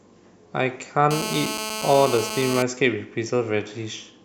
I can't eat all of Steamed Rice Cake with Preserved Radish